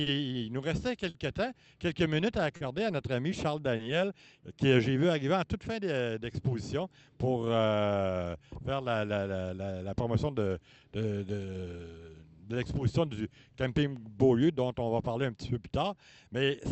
Il, nous restait quelques temps, quelques minutes à accorder à notre ami Charles Daniel, que j'ai vu arriver en toute fin d'exposition pour euh, faire la, promotion de, de de l'exposition du camping Beaulieu, dont on va parler un petit peu plus tard. Mais ça